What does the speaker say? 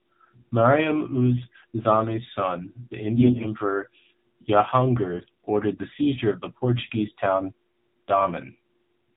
Mariam-uz-Zamani's son, the Indian emperor Jahangir, ordered the seizure of the Portuguese town Daman.